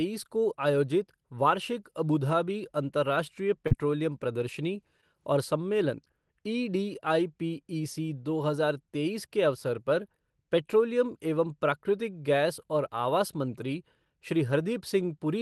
तेईस को आयोजित वार्षिक अबू धाबी अंतर्राष्ट्रीय पेट्रोलियम प्रदर्शनी और सम्मेलन एडीआईपीईसी दो हजार तेईस के अवसर पर पेट्रोलियम एवं प्राकृतिक गैस और आवास मंत्री, श्री हरदीप सिंह पुरी